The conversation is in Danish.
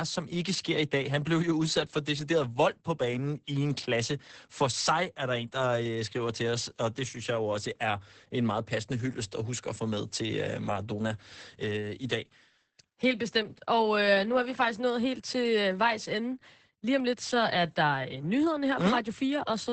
som ikke sker i dag. Han blev jo udsat for decideret vold på banen i en klasse. For sig er der en, der øh, skriver til os, og det synes jeg jo også er en meget passende hyldest at huske at få med til øh, Maradona øh, i dag. Helt bestemt. Og øh, nu er vi faktisk nået helt til øh, vejs ende. Lige om lidt, så er der øh, nyhederne her mm. på Radio 4, og så